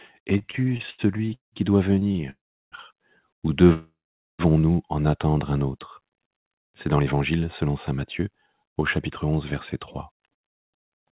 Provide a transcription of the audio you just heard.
Es-tu celui qui doit venir ou devons-nous en attendre un autre C'est dans l'Évangile selon Saint Matthieu au chapitre 11 verset 3.